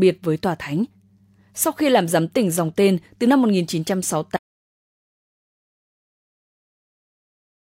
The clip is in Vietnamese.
biệt với tòa thánh. Sau khi làm giám tỉnh dòng tên từ năm 1968